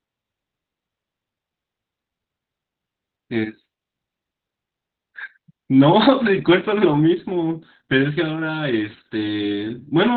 Es- no, si cuestan lo mismo, pero es que ahora, este, bueno,